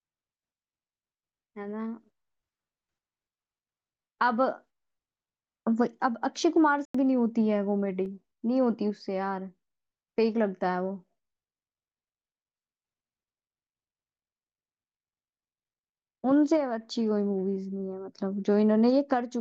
है ना अब अब अक्षय कुमार से भी नहीं होती है कॉमेडी नहीं होती उससे यार फेक लगता है उनसे अच्छी कोई मूवीज नहीं है मतलब जो इन्होंने ये कर